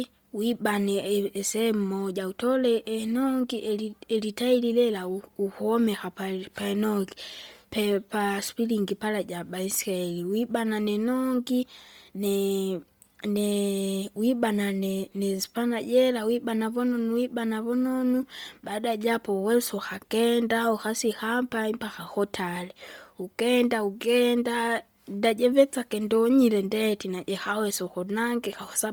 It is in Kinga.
wibane i- isehemu moja utole inongi ili- ilitairi lila wu- uhomeka pali- palinogi, pe- paspiringi pala jabaiskeri wibana ninongi nii- ni- wibana ni- nispana jira, wibana vunonu wibana vunonu. Baada ja apo uwesa ukakenda, ukasika mpae mpaka kutari, ukenda ugenda, dajivitsage ndonyire ndeti najikawesa unkunangika